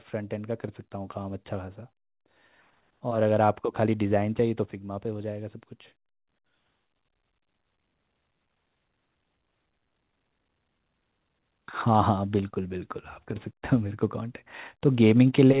front end का कर सकता हूँ काम अच्छा खासा और अगर आपको खाली डिज़ाइन चाहिए तो फिग्मा पे हो जाएगा सब कुछ हाँ हाँ बिल्कुल बिल्कुल आप कर सकते हो मेरे को कांटेक्ट तो गेमिंग के लिए